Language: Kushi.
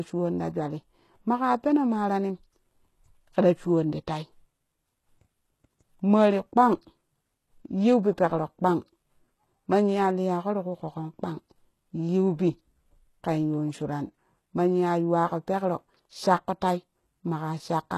shuwan ta jwalli maƙa peno maranim ƙera shuwon titai mori kpan yiu be pekkiro kpan maniyo liyako tiku ƙoƙon kpan yiu bi ken yun suran ma niya yawaƙ pekkiro shakko tai maƙa shakka